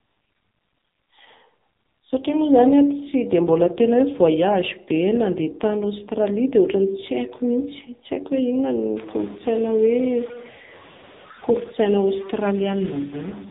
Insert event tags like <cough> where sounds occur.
Satria moa izany aho tsy dia mbola tena hoe ni-voyage be nandeha tany Aostralia dia ohatran'ny tsy haiko mihintsy, tsy haiko hoe inona ny kolotsaina hoe <silence> kolotsaina Aostraliana izany